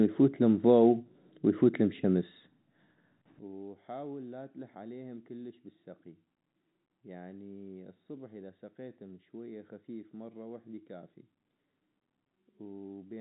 يفوتلم ضو ويفوتلم شمس - وحاول لا تلح عليهم كلش بالسقي ، يعني الصبح اذا سقيتم شوية خفيف مرة وحدي كافي - وبين